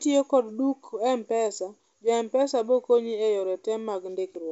itiyo kod duk mpesa ja mpesa bokonyi e yore te mag ndikruok